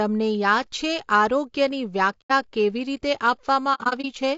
તમને યાદ છે આરોગ્યની વ્યાખ્યા કેવી રીતે આપવામાં આવી છે?